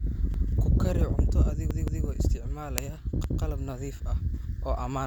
Ku kari cunto adigoo isticmaalaya qalab nadiif ah oo ammaan